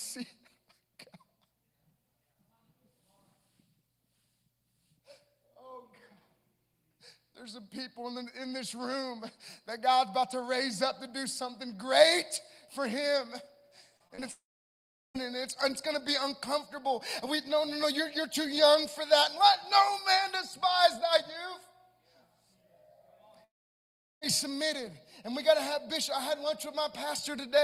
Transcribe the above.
see There's some people in, the, in this room that God's about to raise up to do something great for him and it's and it's, it's going to be uncomfortable. And we, no, no, no, you're, you're too young for that. Let no man despise thy youth. be submitted. And we got to have Bishop. I had lunch with my pastor today,